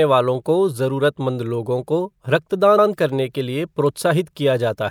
वालों को जरूरतमंद लोगों को रक्तदान करने के लिए प्रोत्साहित किया जाता